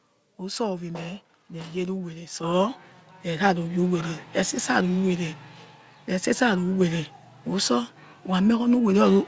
utso ovimmeh neyere uwere otsor nera ror yi uwere resesaro you were utso who kha mie onu were